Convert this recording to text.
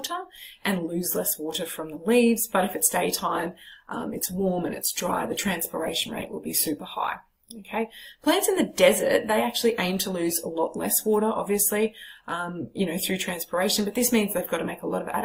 water and lose less water from the leaves. But if it's daytime, um, it's warm and it's dry, the transpiration rate will be super high. Okay, plants in the desert, they actually aim to lose a lot less water, obviously, um, you know, through transpiration, but this means they've got to make a lot of